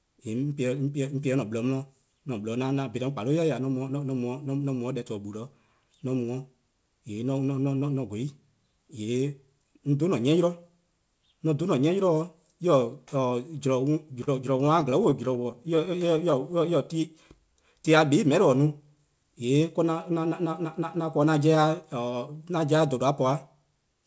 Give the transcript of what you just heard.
'i, :yee' 'on po-eh 'de 'an-a' blor 'di, 'an blor 'an dhele-a 'o 'on :kpabuh' 'i 'an mu-a 'de nyor+ deh :torne-gbu 'zorn 'de 'an mu 'de, :yee' :mor 'on 'gweh 'i, :yee' 'on dhe 'o 'an-a' 'ni 'yli, :mor 'on dhe 'o 'an 'ni 'yli-dih, :mor eh :taa ti-a buh+ :meheh'lo-a no, :yee' 'do 'an za 'an 'jeh :dha :due' po-eh,